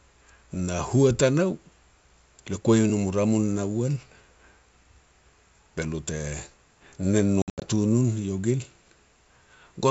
na hua tanou, le kua e nom u ramun na uel be lo te nen nom a tunun i yogil,